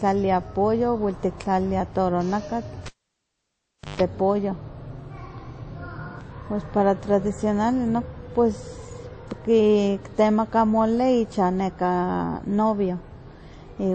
tiktlaliliaya pollo, wel tiktlaliliaya toronakatl pollo, pues para tradicional inon tiktemaka mole ichah novio,